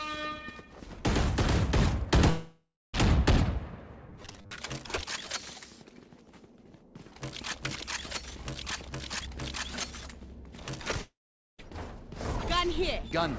Gun here. Gun